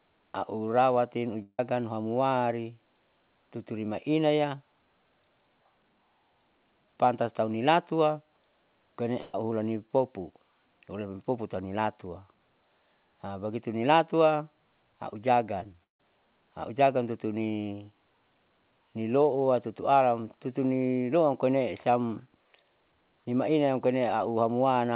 aurawatin, aujagan hamuari tuturi mainaya pantas taunilatua koine auhulan nipopu hulanipopu tau nilatua. bagitu nilatua aujagan aujagan tutuni nilouwa tutu alan tutuni lowam koinee siam nimainaya koine auhamuan